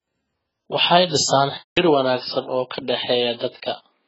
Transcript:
Waxay dhisaan xiriir wanaagsan oo ka dhexeeya dadka.